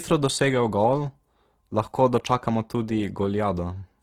hitro dosegel gol, lahko dočakamo tudi goliado.